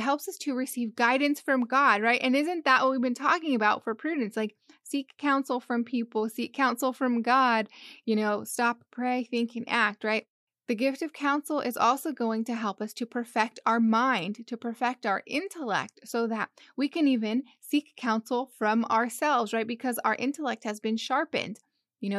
helps us to receive guidance from God, right? And isn't that what we've been talking about for prudence? Like seek counsel from people, seek counsel from God, you know, stop, pray, think, and act, right? The gift of counsel is also going to help us to perfect our mind, to perfect our intellect, so that we can even seek counsel from ourselves, right? Because our intellect has been sharpened, you know,